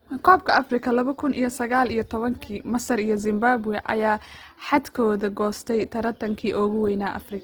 Kobka Afrika Laba kun iyo sagal iyo tobanka: Masar iyo Zimbabwe ayaa xadhkaha goostay tartanka ugu wayn Afrika